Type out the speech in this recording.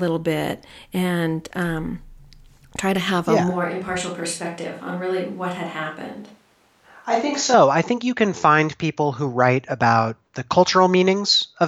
little bit and um, try to have a yeah. more impartial perspective on really what had happened. I think so. I think you can find people who write about the cultural meanings of